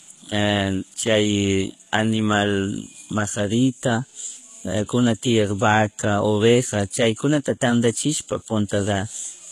chay animal majadita, kuna tiyak vaca, oveja, chaykunata tandachishpa puntaka